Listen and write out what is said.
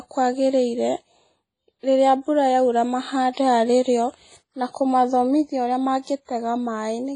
kwagĩrĩire rĩrĩa mbura yaura mahande arĩ rĩo, na kũmathomithia ũrĩa mangĩtega maaĩ nĩ